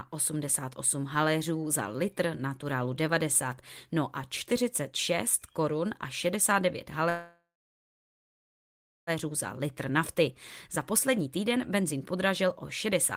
88 haléřů za litr naturálu 90, no a 46 korun a 69 haléřů za litr nafty. Za poslední týden benzín podražil o